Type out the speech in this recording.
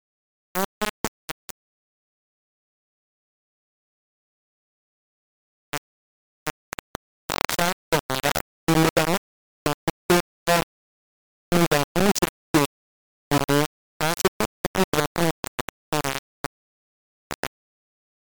Kakwautik chekisubii yakinamee nafas eng karit ab rutoywek ko netai ii komakat ilipan ii kosubkei ak kampunit mii kampunishek cheboo basit anan ko karit ne mingin